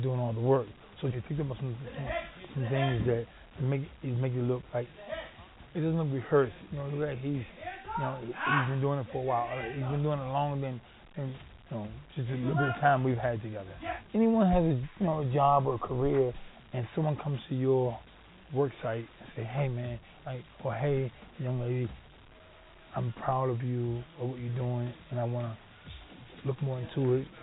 doing all the work. So you picked up some some, some things that, make is make it look like it doesn't look rehearsed. You know, like he's you know he's been doing it for a while. He's been doing it longer than and you know, just a little bit of time we've had together. Anyone has a you know a job or a career, and someone comes to your work site and say, "Hey man," like, or "Hey young lady, I'm proud of you or what you're doing, and I want to look more into it.